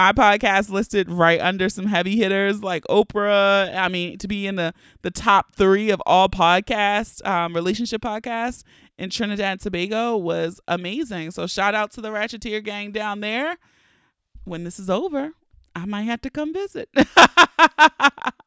podcast listed right under some heavy hitters like Oprah. I mean, to be in the the top three of all podcasts, um, relationship podcasts in Trinidad and Tobago was amazing. So shout out to the Ratcheteer gang down there. When this is over, I might have to come visit.